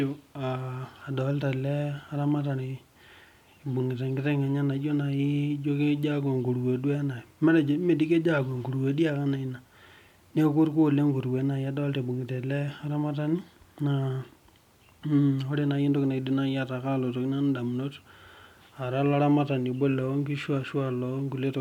adolta ele aramatani, ibung'ita enkiteng' enye, naa kejo aaku enkurue duo ena. matejo. enkuruo doi ake ana ina. orkuo le nkurue ibung'ita ele aramatani, naa ore entoki naidim naaji nanu ayeu damunot, ara olaramatani loo nkishu ashu loo nkulie